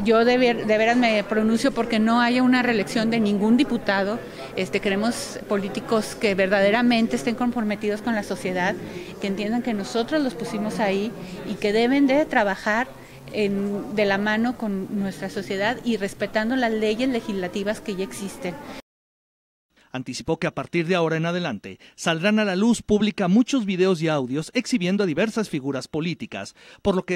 Yo de, veras me pronuncio porque no haya una reelección de ningún diputado. Este, queremos políticos que verdaderamente estén comprometidos con la sociedad, que entiendan que nosotros los pusimos ahí y que deben de trabajar de la mano con nuestra sociedad y respetando las leyes legislativas que ya existen. Anticipó que a partir de ahora en adelante saldrán a la luz pública muchos videos y audios exhibiendo a diversas figuras políticas, por lo que